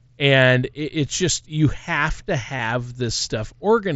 And it, it's just you have to have this stuff organized